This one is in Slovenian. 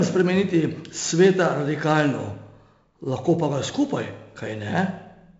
spremeniti sveta radikalno, lahko pa ga skupaj, kajne?